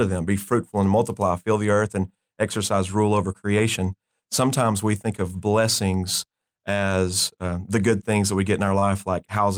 of them be fruitful and multiply, fill the earth and exercise rule over creation. Sometimes we think of blessings as uh, the good things that we get in our life, like houses